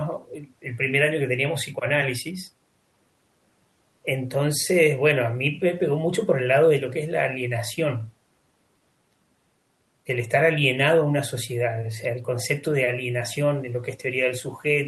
el, el primer año que teníamos psicoanálisis. Entonces, bueno, a mí me pegó mucho por el lado de lo que es la alienación, el estar alienado a una sociedad, o sea, el concepto de alienación, de lo que es teoría del sujeto,